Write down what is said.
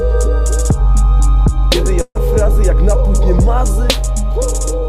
Kiedy ja frazy jak na płótnie mazy